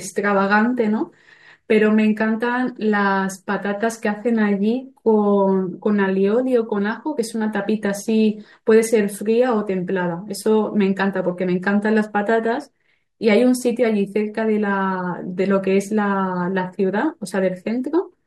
extravagante, ¿no? pero me encantan las patatas que hacen allí con, con alioli o con ajo, que es una tapita así, puede ser fría o templada. Eso me encanta porque me encantan las patatas. Y hay un sitio allí cerca de, la, de lo que es la, la ciudad, o sea, del centro,